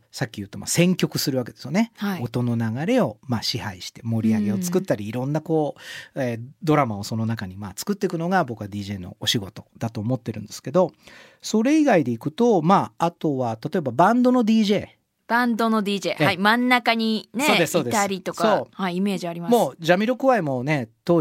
さっき言ったまあ選曲するわけですよね、はい、音の流れをまあ支配して盛り上げを作ったり、いろんなこう、えー、ドラマをその中にまあ作っていくのが僕は DJ のお仕事だと思ってるんですけどそれ以外でいくとまああとは例えばバンドの DJ バンドの DJ、はい、真ん中にねいたりとか、はい、イメージありますもうジャミロクワイもね当